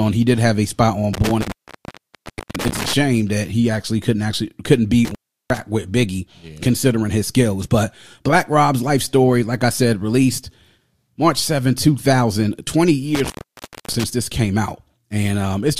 on. He did have a spot on shame that he actually couldn't actually couldn't be with Biggie, yeah. considering his skills. But Black Rob's life story, like I said, released March 7, 2000, 20 years since this came out. And um, it's